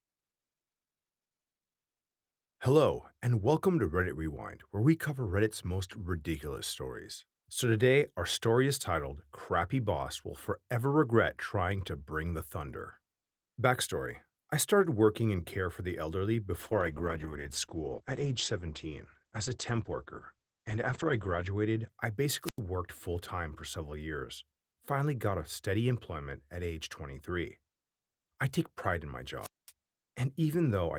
Hello, and welcome to Reddit Rewind, where we cover Reddit's most ridiculous stories. So today, our story is titled Crappy Boss Will Forever Regret Trying to Bring the Thunder. Backstory I started working in care for the elderly before I graduated school at age 17 as a temp worker. And after I graduated, I basically worked full time for several years. Finally, got a steady employment at age 23. I take pride in my job and even though I